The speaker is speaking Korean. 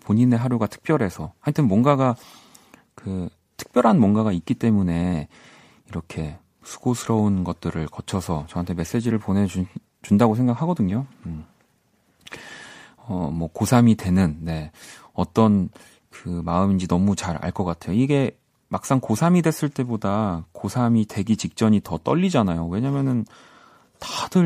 본인의 하루가 특별해서 하여튼 뭔가가 그 특별한 뭔가가 있기 때문에 이렇게 수고스러운 것들을 거쳐서 저한테 메시지를 보내준다고 생각하거든요. 음. 어, 뭐, 고3이 되는, 네, 어떤 그 마음인지 너무 잘 알 것 같아요. 이게 막상 고3이 됐을 때보다 고3이 되기 직전이 더 떨리잖아요. 왜냐면은 다들